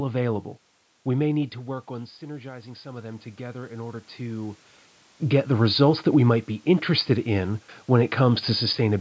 available. We may need to work on synergizing some of them together in order to get the results that we might be interested in when it comes to sustainability